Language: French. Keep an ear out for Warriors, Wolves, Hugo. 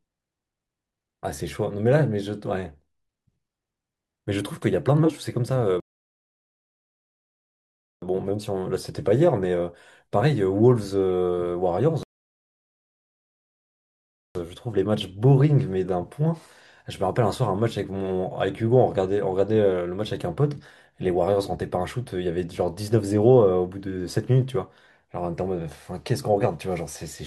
Ah, c'est chaud. Non, mais là, mais je. ouais. Mais je trouve qu'il y a plein de matchs où c'est comme ça. euh, Bon, même si on... là, c'était pas hier, mais euh, pareil, euh, Wolves euh, Warriors, euh, je trouve les matchs boring, mais d'un point. Je me rappelle un soir un match avec mon avec Hugo, on regardait, on regardait euh, le match avec un pote. Les Warriors rentaient pas un shoot, euh, il y avait genre 19-0 euh, au bout de 7 minutes, tu vois. Genre, on était en mode, enfin, qu'est-ce qu'on regarde, tu vois, genre, c'est. c'est